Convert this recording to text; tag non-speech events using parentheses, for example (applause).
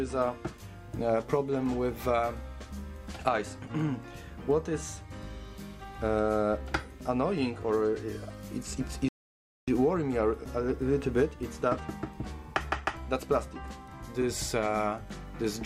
is a uh, problem with uh, ice. (clears throat) what is annoying or it's, it's it worrying me a, a, little bit it's that that's plastic this uh, this